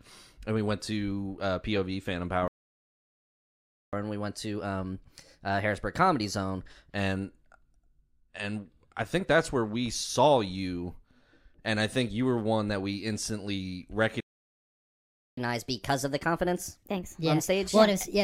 And we went to uh, POV Phantom Power, and we went to um, uh, Harrisburg Comedy Zone, and and I think that's where we saw you, and I think you were one that we instantly recognized because of the confidence. Thanks. Yeah. On stage. Well, it was yeah, it